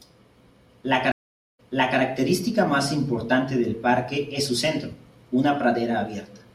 La característica más importante del parque es su centro, una pradera abierta.